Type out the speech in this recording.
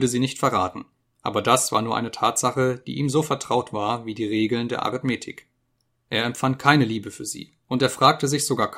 sie nicht verraten, aber das war nur eine Tatsache, die ihm so vertraut war wie die Regeln der Arithmetik. Er empfand keine Liebe für sie, und er fragte sich sogar